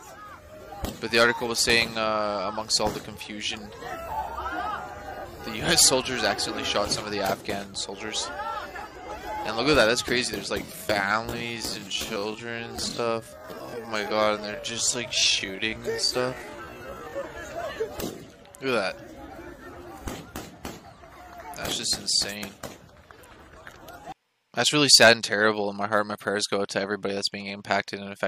But the article was saying, uh, amongst all the confusion, the U.S. soldiers accidentally shot some of the Afghan soldiers. And look at that, that's crazy. There's like families and children and stuff. Oh my god, and they're just like shooting and stuff. Look at that. That's just insane. That's really sad and terrible, and my heart and my prayers go out to everybody that's being impacted and